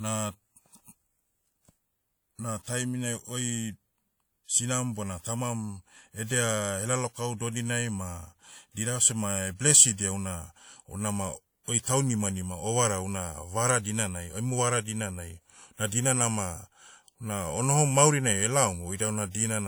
Na- na taiminai oi, sinam bona tamam, edia, helalokau dodinai ma, dirava seh ma, blesidia una- unama, oi taunimanima o vara una vara dinanai, oemu vara dinanai, na dinana ma, una onohom maurinai elaom oida una dina